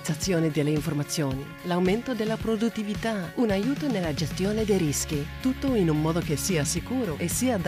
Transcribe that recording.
l'ottimizzazione delle informazioni, l'aumento della produttività, un aiuto nella gestione dei rischi, tutto in un modo che sia sicuro e sia